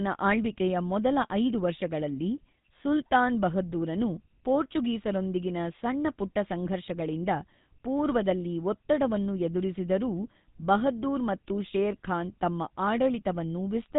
ಆಳ್ವಿಕೆಯ ಮೊದಲ ಐದು ವರ್ಷಗಳಲ್ಲಿ, ಸುಲ್ತಾನ್ ಬಹದ್ದೂರನು ಪೋರ್ಚುಗೀಸರೊಂದಿಗಿನ ಸಣ್ಣಪುಟ್ಟ ಸಂಘರ್ಷಗಳಿಂದ ಪೂರ್ವದಲ್ಲಿ ಒತ್ತಡವನ್ನು ಎದುರಿಸಿದರೂ, ಬಹದ್ದೂರ್ ಮತ್ತು ಶೇರ್ ಖಾನ್ ತಮ್ಮ ಆಡಳಿತವನ್ನು